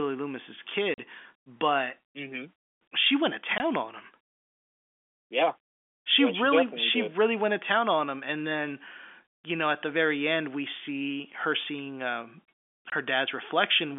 Billy Loomis's kid, but mm-hmm. she went to town on him. Yeah, she yeah, really she, really went to town on him, and then you know at the very end we see her seeing um, her dad's reflection